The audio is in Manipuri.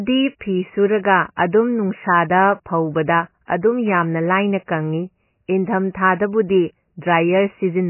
ꯐꯤ ꯁꯨꯔꯒ ꯑꯗꯨꯝ ꯅꯨꯡꯁꯥꯗ ꯐꯧꯕꯗ ꯑꯗꯨꯝ ꯌꯥꯝꯅ ꯂꯥꯏꯅ ꯀꯪꯢ, ꯏꯪꯊꯝ ꯊꯥꯗꯕꯨꯗꯤ ꯗ꯭ꯔꯥꯏꯌꯔ